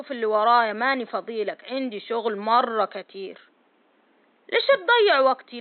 اللي ورايا، ماني فاضي لك، عندي شغل مرة كتير ليش تضيع وقتي